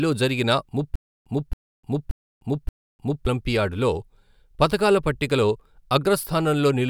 జరిగిన ముప్పై ఒలింపియాడ్ లో పతకాల పట్టికలో అగ్రస్థానంలో